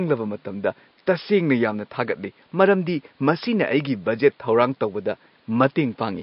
ꯈꯪꯂꯕ ꯃꯇꯝꯗ ꯇꯁꯦꯡꯅ ꯌꯥꯝꯅ ꯊꯥꯒꯠꯂꯤ ꯃꯔꯝꯗꯤ ꯃꯁꯤꯅ ꯑꯩꯒꯤ ꯕꯖꯦꯠ ꯊꯧꯔꯥꯡ ꯇꯧꯕꯗ ꯃꯇꯦꯡ ꯄꯥꯡꯉꯤ